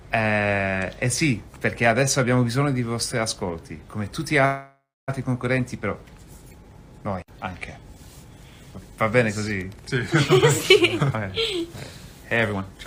ehm, e, eh, e eh sì, perché adesso abbiamo bisogno di vostri ascolti, come tutti gli altri concorrenti, però noi anche. Va bene così? Sì. sì. Hey everyone. Ciao